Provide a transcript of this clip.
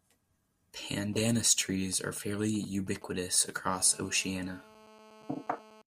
"Pandanus" trees are fairly ubiquitous across Oceania.